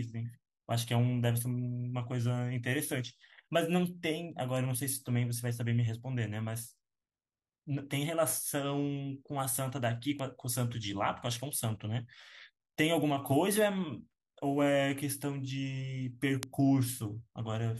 Enfim. Eu Acho que é um, deve ser uma coisa interessante. Mas não tem, agora eu não sei se também você vai saber me responder, né? Mas n- tem relação com a santa daqui, com, a- com o santo de lá, porque eu acho que é um santo, né? Tem alguma coisa ou é, ou é questão de percurso? Agora eu